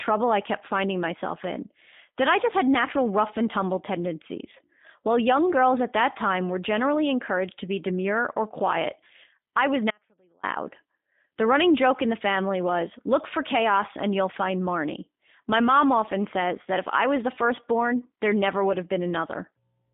trouble I kept finding myself in that I just had natural rough and tumble tendencies. While young girls at that time were generally encouraged to be demure or quiet, I was loud. The running joke in the family was look for chaos and you'll find Marnie. My mom often says that if I was the firstborn, there never would have been another.